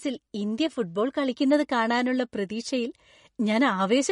India football കളിക്കുന്നത് കാണാനുള്ള പ്രതീക്ഷയിൽ ഞാൻ